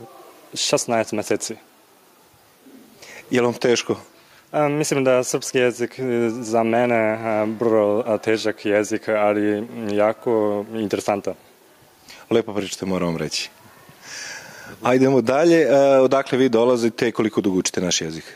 16 meseci. Je li vam teško? A, mislim da srpski jezik e, za mene a, brzo težak jezik, ali jako interesantan. Lepa priča, te moram vam reći. Ajdemo dalje. E, odakle vi dolazite i koliko dugo učite naš jezik?